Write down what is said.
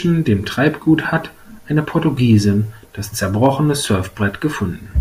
dem Treibgut hat eine Portugiesin das zerbrochene Surfbrett gefunden.